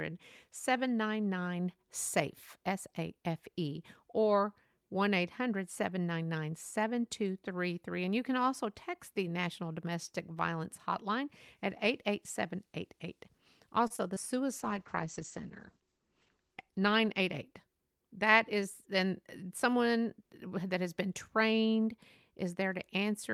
799 SAFE, S A F E, or 1 800 799 7233. And you can also text the National Domestic Violence Hotline at 88788. Also, the Suicide Crisis Center, 988. That is then someone that has been trained is there to answer,